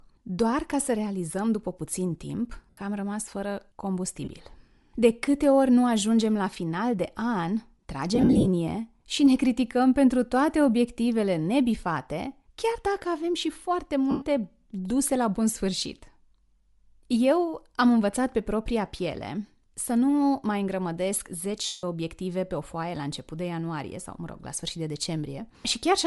doar ca să realizăm după puțin timp că am rămas fără combustibil. De câte ori nu ajungem la final de an, tragem linie și ne criticăm pentru toate obiectivele nebifate, chiar dacă avem și foarte multe duse la bun sfârșit. Eu am învățat pe propria piele să nu mai îngrămădesc zeci obiective pe o foaie la început de ianuarie sau, mă rog, la sfârșit de decembrie. Și chiar și